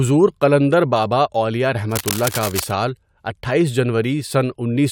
حضور قلندر بابا اولیاءؒ کا وصال اٹھاٮٔیس جنوری؁ اُنیسو